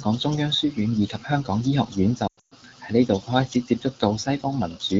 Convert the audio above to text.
港中央書院以及香港醫學院就讀，喺呢度佢開始接觸到西方民主